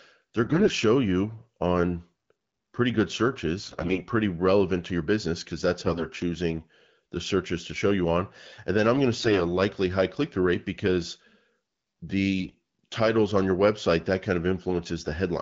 they're going to show you on pretty good searches. I mean, pretty relevant to your business because that's how they're choosing the searches to show you on. And then I'm going to say a likely high click through rate because the titles on your website, that kind of influences the headlines.